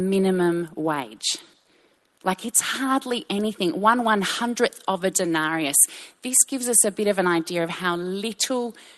minimum wage. Like it's hardly anything, one one hundredth of a denarius. This gives us a bit of an idea of how little